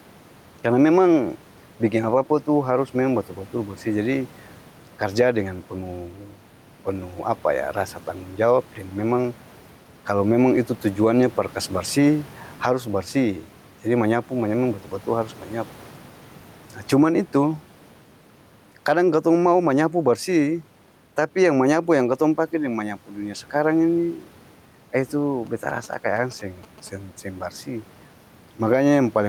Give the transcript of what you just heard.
Karna memang biking apa-apa tu harus memang batul-batul barsih jadi, karja dengan penuh penuh-apa ya? Rasa tanggung jawab, deng memang kalo memang itu tujuannya par kas barsih, harus barsih! Jadi manyapu memang batul-batul harus manyapu, cuman itu kadang katong mau manyapu barsih tapi yang manyapu yang katong pake ni manyapu dunia sakarang ini itu beta rasa kaya nya seng seng seng-barsih, maka nya yang paleng